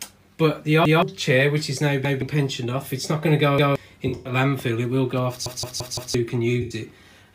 but the old chair which is now being pensioned off it's not going to go into a landfill it will go off to somewhere else who can use it